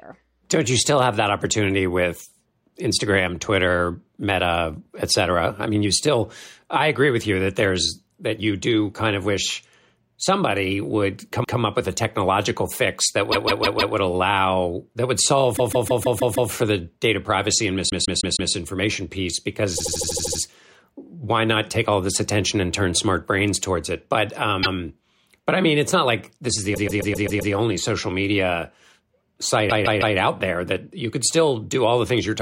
here. Don't you still have that opportunity with Instagram, Twitter, Meta, etc. I mean, you still, I agree with you that there's, that you do kind of wish somebody would come up with a technological fix that would allow, that would solve for the data privacy and misinformation piece because why not take all this attention and turn smart brains towards it? But, um, but I mean, it's not like this is the only social media site out there that you could still do all the things you're